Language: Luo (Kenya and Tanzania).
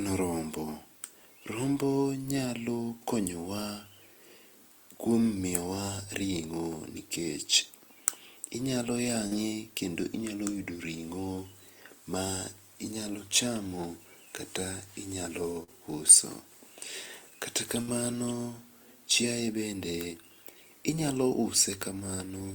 rombo. Rombo nyalo konyowa kuom miyowa ring'o nikech inyalo yang'e kendo inyalo yudo ring'o mainyalo chamo kata inyalo uso. Kata kamano, chiaye bende inyalo use kamano,